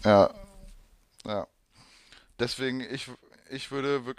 ja, ja. Deswegen, ich, ich würde